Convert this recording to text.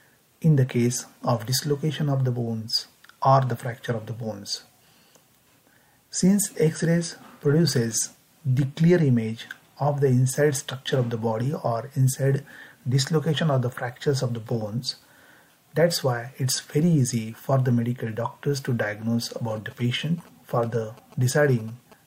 in the case of dislocation of the bones or the fracture of the bones. Since x-rays produces the clear image of the inside structure of the body or inside dislocation or the fractures of the bones, that's why it's very easy for the medical doctors to diagnose about the patient for the deciding